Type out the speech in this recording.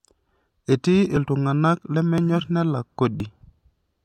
Etii iltung'ana lemenyorr nelak kodi.